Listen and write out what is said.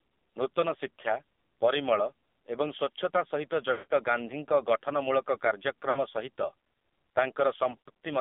ନୂତନ ଶିକ୍ଷା, ପରିମଳ ଏବଂ ସ୍ୱଚ୍ଛତା ସହିତ ଗାନ୍ଧୀଙ୍କ ଗଠନମୂଳକ କାର୍ଯ୍ୟକ୍ରମ ସହିତ ତାଙ୍କର ସମ୍ପୃକ୍ତି